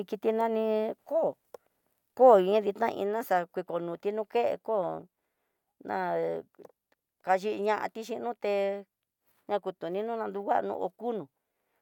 kiti nani koo koo ta yitaina xa kue konuti no ké koo jun na kayiñati xhi nute ñakutu ninuna nu nguano okuno